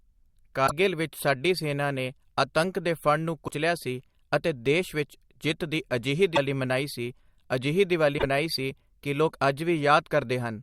ਕਰਗਿਲ ਵਿੱਚ ਸਾਡੀ ਸੈਨਾ ਨੇ ਆਤੰਕ ਦੇ ਫਣ ਨੂੰ ਕੁਚਲਿਆ ਸੀ, ਅਤੇ ਦੇਸ਼ ਵਿੱਚ ਜਿੱਤ ਦੀ ਅਜਿਹੀ ਦੀਵਾਲੀ ਮਨੀ ਸੀ, ਅਜਿਹੀ ਦੀਵਾਲੀ ਮੰਨੀ ਸੀ ਕਿ ਲੋਕ ਅੱਜ ਵੀ ਯਾਦ ਕਰਦੇ ਹਨ।